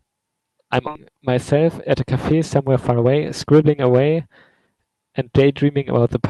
I am myself at a cafe somewhere far away, scribbling away and daydreaming about the